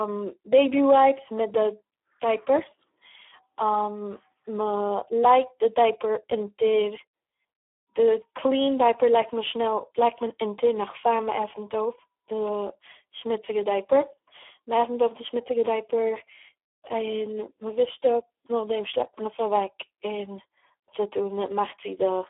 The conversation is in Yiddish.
בייבי ווייפס מיט דער דייפער מ'לייגט דער דייפער אונטער די קלין דייפער לייגט מען שנעל- לייגט מען אונטער נאך פאר מען עפענט אויף די שמוציגע דייפער, מ'עפענט אויף די שמוציגע דייפער און, מען ווישט אפ נאכדעם שלעפט מען עס אוועק, און מען טוהט אן- מ'מאכט צו די